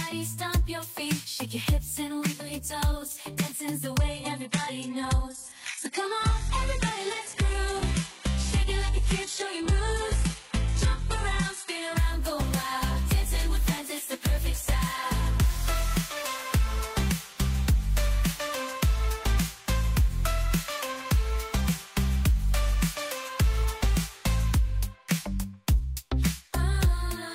stomp your feet Shake your hips and wiggle your toes Dancing's the way everybody knows So come on, everybody, let's groove